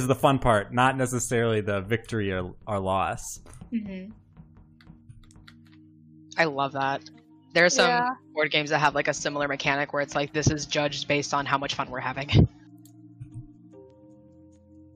the fun part, not necessarily the victory or, or loss. Mm-hmm. I love that. There are some yeah. board games that have like a similar mechanic where it's like this is judged based on how much fun we're having.